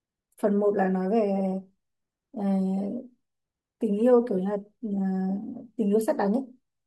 phần một là nói về ờ, tình yêu kiểu như là ờ, tình yêu sét đánh ấy